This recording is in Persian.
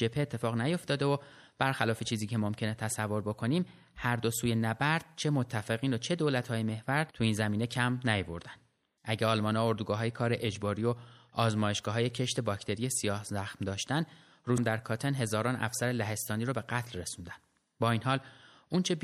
جبهه اتفاق نیفتاده و برخلاف چیزی که ممکنه تصور بکنیم هر دو سوی نبرد چه متفقین و چه دولت های محور تو این زمینه کم نیوردن اگه آلمان ها اردوگاه های کار اجباری و آزمایشگاه های کشت باکتری سیاه زخم داشتن روسا هم در کاتن هزاران افسر لهستانی رو به قتل رسوندن با این حال اونچه